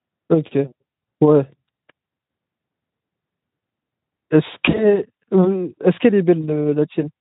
Ok, ouais. Est-ce que, euh, est-ce qu'elle est belle, euh, la tienne?